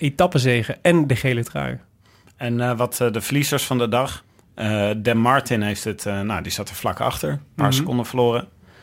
etappezegen en de gele trui. En wat de verliezers van de dag? Uh, Martin heeft het, eh, nou, die zat er vlak achter. Een paar mhm. seconden verloren.